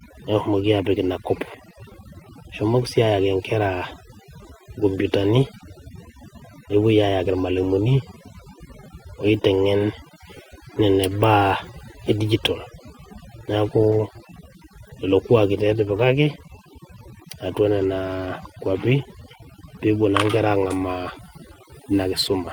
neshomoki aapik inia kop. Eshomoki sii aayaki inkera nkomputani, nepoi ayaki ilmwalumuni oitengen nena baa e dijitol, naaku lelo kuak taa etipikaki atua nena kwapi pepo naa inkera angamaa ina enkisuma.